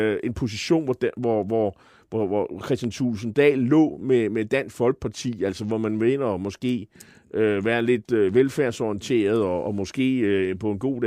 en position, hvor, der, hvor, hvor, hvor, Christian Tulsendal lå med, med Dansk Folkeparti, altså hvor man mener måske øh, være lidt øh, velfærdsorienteret og, og måske øh, på en god